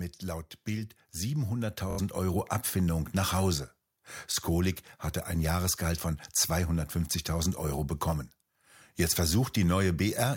mit laut Bild 700.000 Euro Abfindung nach Hause. Skolik hatte ein Jahresgehalt von 250.000 Euro bekommen. Jetzt versucht die neue